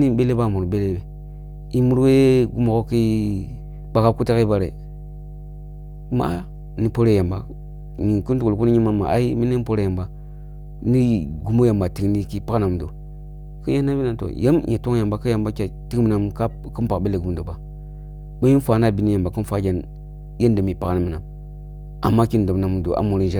ɓeleh ɓa’nburum belah meh e’mare gi mogho ki kpaka kutighi kima a’a ni poreh yamba, kin tuklai kunu nyingbam ma ai mini ni poreh yamba, niyi ghi muh yamba tig-ni ku pag na mudo, ki nya nabi na yam nya tong yamba ki yamba tig mīnam kin oag ɓeleh gi na’mudo ba, boh nfwana a bini yamba kin fwa gyam yanda mi pagni minam, amma kina yabna mudo a muri njere